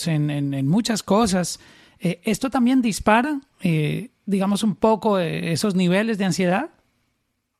en, muchas cosas, eh, ¿esto también dispara, digamos, un poco esos niveles de ansiedad?